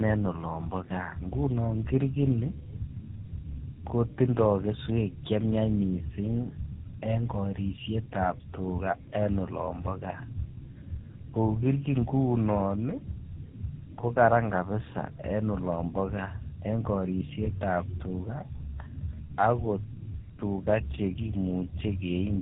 en olombo gaa, ngunon kirgi nii ko tindo keswek che myach missing en korisietab tuga en olombo gaa. Ko uu kirgi ngunon ii ko Karan kabisa en olombo gaa en korisietab tuga akot tuga chekimuche keii